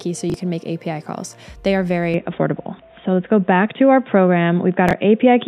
key so you can make API calls. They are very affordable. So let's go back to our program. We've got our API key